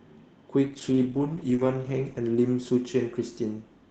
Kuik Swee Boon Ivan Heng and Lim Suchen Christine